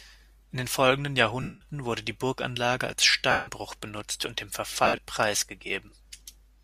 In den folgenden Jahrhunderten wurde die Burganlage als Steinbruch benutzt und dem Verfall preisgegeben.